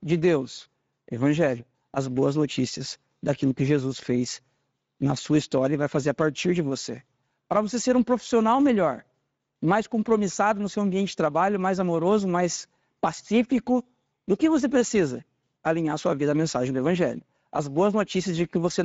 de Deus? Evangelho, as boas notícias daquilo que Jesus fez na sua história e vai fazer a partir de você. Para você ser um profissional melhor, mais compromissado no seu ambiente de trabalho, mais amoroso, mais pacífico, do que você precisa? Alinhar sua vida à mensagem do Evangelho. As boas notícias de que você